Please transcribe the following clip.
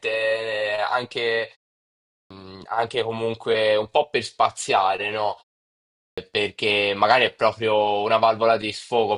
eh, anche, ehm, anche comunque un po' per spaziare, no? perché magari è proprio una valvola di sfogo,